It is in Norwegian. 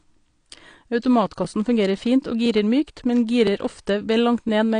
Automatkassen fungerer fint og girer mykt, men girer ofte vel langt ned